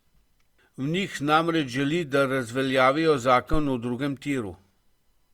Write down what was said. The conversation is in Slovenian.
Od njih namreč želi, da razveljavijo zakon o drugem tiru.